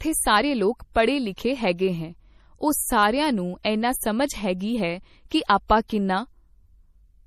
ਸਾਰੇ ਲੋਕ ਪੜ੍ਹੇ ਲਿਖੇ ਹੈਗੇ ਹੈ ਉੁਹ ਸਾਰਿਆਂ ਨੂੰ ਐਨਾ ਸਮਝ ਹੈਗੀ ਹੈ ਕੀ ਆਪਾਂ ਕਿੰਨਾ